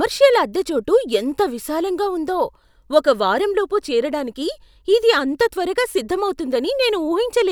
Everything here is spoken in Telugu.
కమర్షియల్ అద్దె చోటు ఎంత విశాలంగా ఉందో! ఒక వారంలోపు చేరడానికి ఇది అంత త్వరగా సిద్ధమవుతుందని నేను ఊహించలేదు!